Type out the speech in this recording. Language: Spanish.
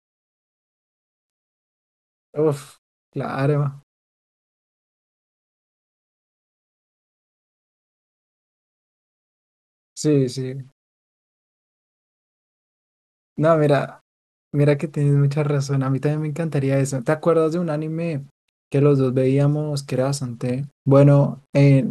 Uf, claro. Sí, sí. No, mira, mira que tienes mucha razón. A mí también me encantaría eso. ¿Te acuerdas de un anime que los dos veíamos que era bastante bueno en-